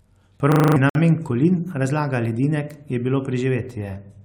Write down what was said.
Prvotni namen kolin, razlaga Ledinek, je bilo preživetje.